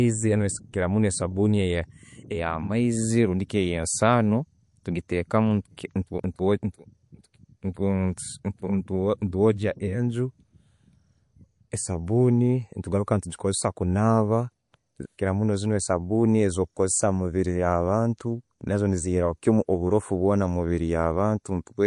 kukira muno esabuuni eya maizi rundiki eyansano tugitekamu, ne twogya enju, esabuuni netugaruka kugikosesa kunaba okukiramuno zino esabuuni zetu kukoseza hamubiri ya'abantu, nazo ne'zihiraho kimu oburoffu bwona omubire ya'bantu